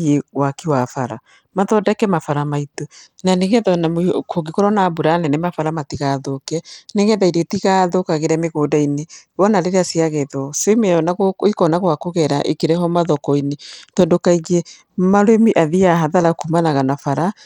waki wa bara. Mathondeke mabara maitũ na nĩ getha ona kũngĩkorwo na mbura nene mabara matigathũke, nĩ getha irio itigathũkagĩre mĩgũnda-inĩ, wona rĩrĩa ciagethwo cioimĩra nagũkũ ikona gwa kũgera ikĩrehwo mathoko-inĩ tondũ kaingĩ mũrĩmi athiaga hathara kumanaga na bara